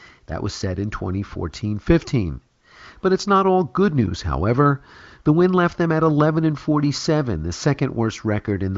That was set in 2014 15. But it's not all good news, however. The win left them at 11 and 47, the second worst record in the